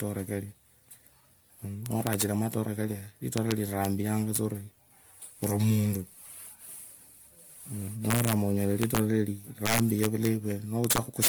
arii mmm norama onyala itore lirambiye vulayi vwene notsia khukusia